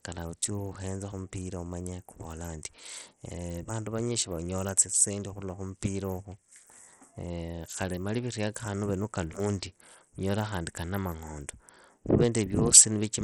kalaha utsi uhenzekhu mupira umanye kuvolaandi vandu vanyikhi vanyola tsisendi khurula khumupirukhu khali maliviriaka nuuvere nuukalondi. unyolaa khandi kana mang'ondo. Khu vinduivi vyosi ni